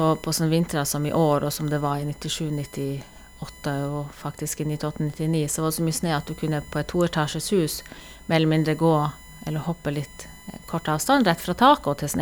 på sånne vintre som i år og som det var i nittisju nittiåtte og faktisk i nittiåtte nittini, så var det så mye snø at du kunne, på et toetasjes hus, mer eller mindre gå eller hoppe litt kort avstand rett fra tak og til